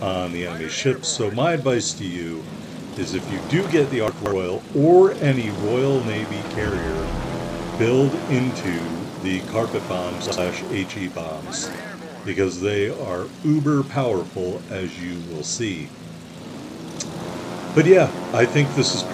on the enemy ships. So my advice to you is if you do get the Ark Royal or any Royal Navy carrier, build into the carpet bomb slash HE bombs because they are uber powerful as you will see. But yeah, I think this is